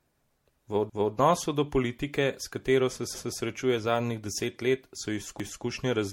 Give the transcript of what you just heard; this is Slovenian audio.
V odnosu do politike, s katero se srečuje zadnjih deset let, so izkušnje